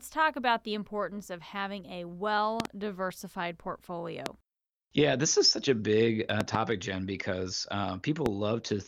talk about the importance of having a well diversified portfolio. Yeah, this is such a big uh, topic, Jen, because uh, people love to